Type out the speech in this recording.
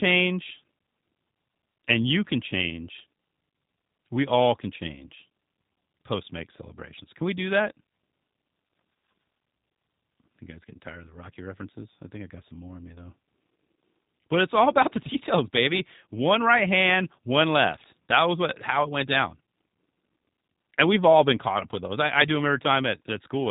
change, and you can change, we all can change post make celebrations. Can we do that? You guys getting tired of the Rocky references? I think I got some more in me though. But it's all about the details, baby. One right hand, one left. That was what how it went down. And we've all been caught up with those. I, I do them every time at, at school,